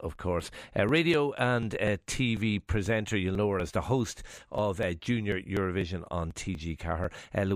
of course. Uh, radio and uh, TV presenter, you'll know her as the host of uh, Junior Eurovision on TG4. Uh,